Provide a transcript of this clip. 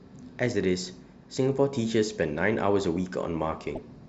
as IT is Singapore teachers spend nine hours A week on marking